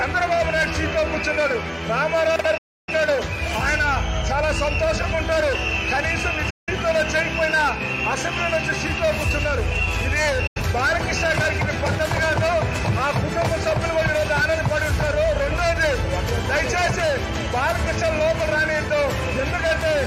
చంద్రబాబు నాయుడు సీట్లో కూర్చున్నాడు రామారావు గారు ఉన్నాడు ఆయన చాలా సంతోషంగా ఉంటారు కనీసం నిజ జీవితంలో చేయకపోయినా అసెంబ్లీలో వచ్చి సీట్లో కూర్చున్నారు ఇది భారత